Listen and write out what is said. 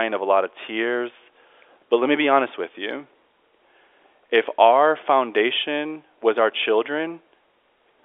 of a lot of tears. But let me be honest with you. If our foundation was our children,